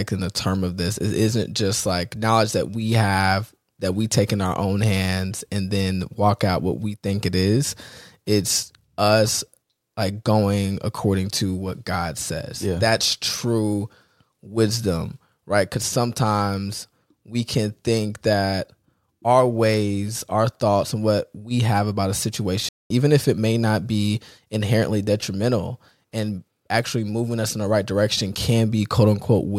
and the term of this, it isn't just like knowledge that we have that we take in our own hands and then walk out what we think it is. It's us like going according to what God says. Yeah. That's true wisdom, right? Because sometimes we can think that our ways, our thoughts, and what we have about a situation, even if it may not be inherently detrimental, and actually moving us in the right direction can be quote unquote